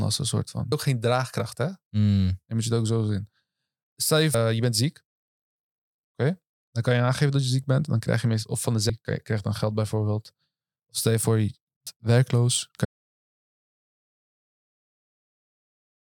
inlassen, soort van. Maar ook geen draagkracht, hè? Mm. Dan moet je het ook zo zien. Stel je eh, je bent ziek. Oké? Dan kan je aangeven dat je ziek bent. Dan krijg je meestal, of van de ZW, krijg je dan geld bijvoorbeeld. Stel je voor, je werkloos, kan